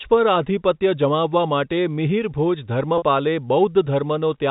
પર આધિપત્ય જમાવવા માટે મિહરિભોજ ધર્મપાલે બૌદ્ધધર્મનો